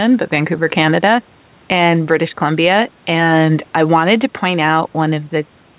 but Vancouver, Canada and British Columbia. And I wanted to point out one of the